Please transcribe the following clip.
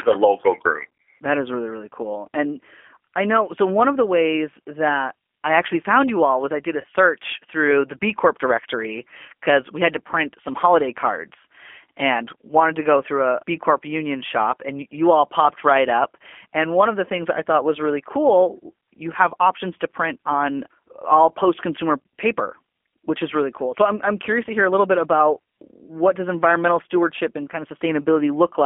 a local group. That is really, really cool. And I know, so one of the ways that I actually found you all was I did a search through the B Corp directory because we had to print some holiday cards and wanted to go through a B Corp union shop, and you all popped right up. And one of the things I thought was really cool, you have options to print on all post consumer paper, which is really cool. So I'm, I'm curious to hear a little bit about what does environmental stewardship and kind of sustainability look